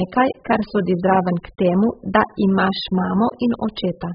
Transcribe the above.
nekaj, kar sodi zraven k temu, da imaš mamo in očeta.